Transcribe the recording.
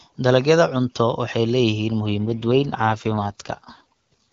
Dalagyada cunto waxay leeyihiin muhiimad weyn caafimaadka.